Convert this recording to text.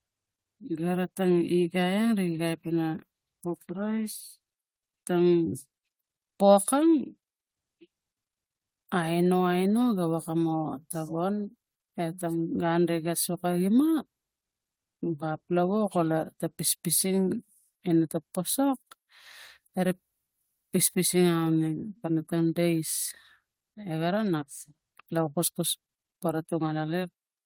Kara tang igai a igai tana pok rais tang pokang a ino aino ga wekam o tabuan etang gun e ga soko ima paplava kola ta pispising tono posposok erik pispising auneng pana tamdais ewara